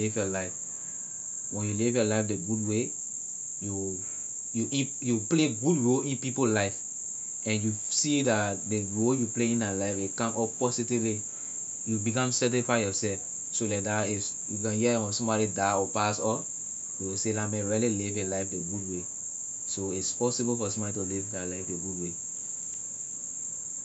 live your life when you live your life ley good way you will you e- you play good role in people life and you see that ley role you play in their life will come up positively you become satisfy yourself so like that is because here when somebody die or pass off we will say la man really live his life ley good way. so is possible for somebody to live their live their life ley good way.